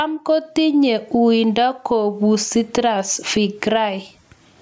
Cham kotinye uindo kobuusi Tsavingrai